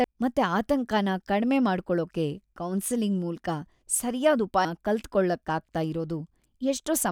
ಮತ್ತೆ ಆತಂಕನ ಕಡ್ಮೆ ಮಾಡ್ಕೊಳೋಕೆ ಕೌನ್ಸೆಲಿಂಗ್‌ ಮೂಲ್ಕ ಸರ್ಯಾದ್‌ ಉಪಾಯಗಳ್ನ ಕಲ್ತ್‌ಕೊಳಕ್ಕಾಗ್ತಾ ಇರೋದು ಎಷ್ಟೋ